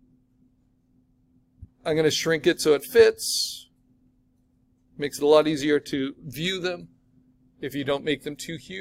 I'm going to shrink it so it fits. Makes it a lot easier to view them if you don't make them too